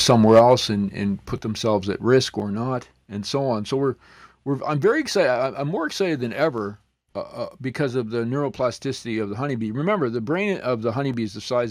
somewhere else and, and put themselves at risk or not, and so on. So we're, we're I'm very excited. I'm more excited than ever uh, uh, because of the neuroplasticity of the honeybee. Remember, the brain of the honeybee is the size